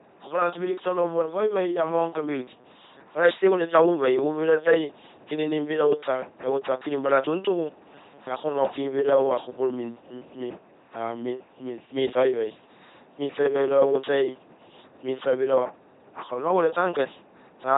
nke milk tono penporukoipei rice toi ureita upiro clean esiro egu taa clean etasi tuntun egu iko moo kigipasi minkoipei ako nogu reinke taa